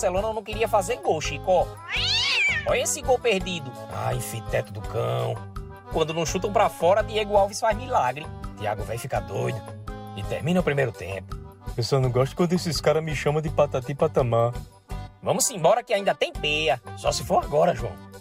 Barcelona não queria fazer gol, Chico. Olha esse gol perdido. Ai, fiteto do cão. Quando não chutam para fora, Diego Alves faz milagre. Thiago vai ficar doido. E termina o primeiro tempo. Eu só não gosto quando esses caras me chamam de patati patamar. Vamos embora que ainda tem peia. Só se for agora, João.